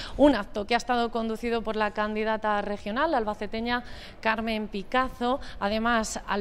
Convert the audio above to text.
Un acto ha estado conducido por la candidata regional albaceteña Carmen Picazo. Además,